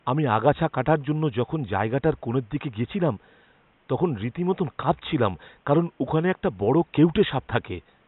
আমি আগাছা কাটার জন্য যখন জায়গাটার কোণের দিকে গেছিলাম, তখন রীতিমত কাঁপছিলাম কারণ ওখানে একটা বড় কেউটে সাপ থাকে।